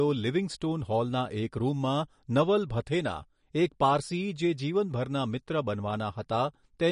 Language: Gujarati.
લિવિંગસ્ટૉન હૉલના એક રૂમમાં નવલ ભથેના, એક પારસી જે જીવનભરના મિત્ર બનવાના હતા,